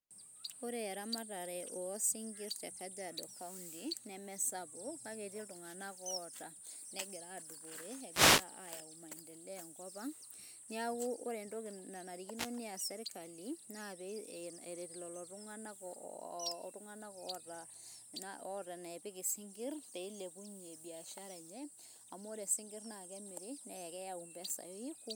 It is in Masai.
Ore eramatare oosinkirr te Kajiado kaunti nemesapuk kake etii iltung'ak oota negira aadupore, egira aayau maendeleo enkop ang', neeku ore entoki nanarikino neas serkali naa pee eret lelo tung'anak oota neepik isinkirr peilepunye biashara enye, amu ore sinkirr naa kemiri naa keyai mpesai